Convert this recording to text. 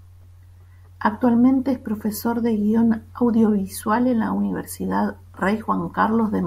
Actualmente es profesor de Guión Audiovisual en la Universidad Rey Juan Carlos de